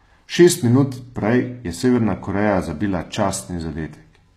Šest minut prej je Severna Koreja zabila častni zadetek.